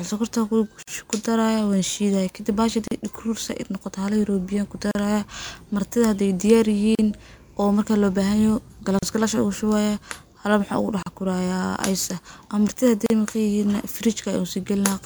sokorta kudarayaa wanshidaya kadib baxasha xadaay dagrur zaid nogoto, xala yar oo biya ayan kudaraya, martida xaday diyar yixiin, oo marka lobaxanyoxo glass ayan ogushuwaya, xala waxan ogu daxguraya ice ah, marti xadaay maqanyixin nah fridge ayan usidaxgalinaya